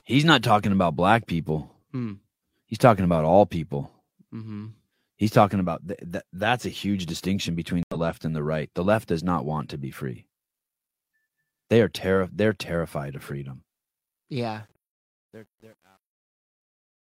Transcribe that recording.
He's not talking about black people. Hmm. He's talking about all people. Mm-hmm. He's talking about th- th- that's a huge distinction between left and the right. The left does not want to be free. They are terror. They're terrified of freedom. Yeah, they're they're absolutely terrified